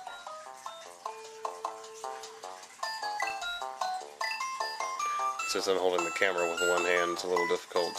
Since I'm holding the camera with one hand, it's a little difficult